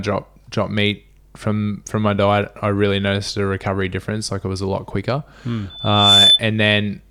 dropped dropped meat from from my diet, I really noticed a recovery difference. Like it was a lot quicker. Mm. Uh, and then